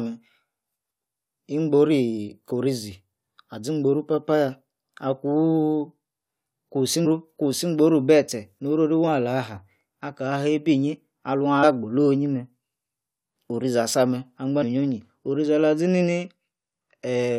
akun chwui norameh waaah alama hanameh, ingbori korizi, azi-ingboru papayah akuuuh, kunsi ingboruh, kunso-ingboru ibeh tseh, orori waah alaha, aka heibi inyi, aluan la, gbolo-onyi meh, orizi asameh angba no-onyio-nyi orizi-nyi, orizi alazini ni eeh.